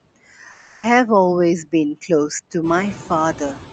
have always been close to my father